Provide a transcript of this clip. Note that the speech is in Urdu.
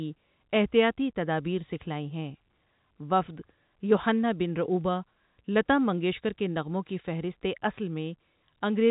کی احتیاطی تدابیر سکھلائی ہیں۔ وفد يحنہ بن رؤبہ لتا منگيشكر كے نغموں كي فہرست اصل میں، انگریزوں